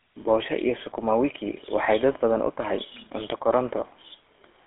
posha iyo sukuma wiki waxay dad badan u tahay cunto koronto.